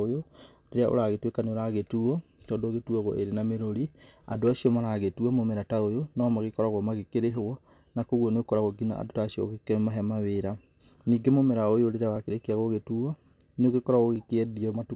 ũyũ rĩrĩa ũragĩtuĩka nĩ ũragĩtuo tondũ ĩgĩtuwagwo ĩrĩ na mĩrũri, andũ acio maragĩtua mũmera ta ũyũ no magĩkoragwo magĩkĩrĩhwo na koguo nĩ ũkoragwo ngina andũ ta acio ũgĩkĩmahe mawĩra. Ningĩ mũmera ũyũ rĩrĩa wakĩrĩkia gũgĩtuwo nĩ ũgĩkoragwo ũgĩkĩendio matuka-inĩ